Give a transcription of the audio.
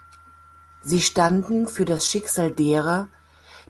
Sie standen für das Schicksal derer,